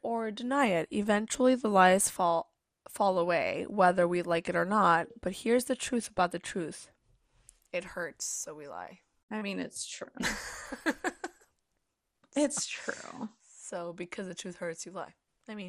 or deny it, eventually the lies fall fall away, whether we like it or not. But here's the truth about the truth. It hurts, so we lie. I mean, it's true. it's true. So because the truth hurts, you lie. I mean,